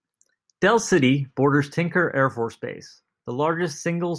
Del City borders Tinker Air Force Base, the largest single-site